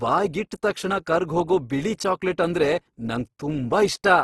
ಬಾಯ್ಗಿಟ್ ತಕ್ಷಣ ಕರ್ಗ್ಹೋಗೋ ಬಿಳಿ ಚಾಕ್ಲೇಟ್ ಅಂದ್ರೆ ನಂಗ್ ತುಂಬಾ ಇಷ್ಟ.